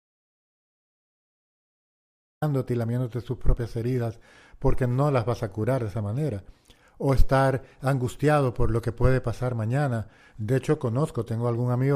regodeándote y lamiéndote sus propias heridas, porque no las vas a curar de esa manera. O estar angustiado por lo que puede pasar mañana. De hecho, conozco, tengo algún amigo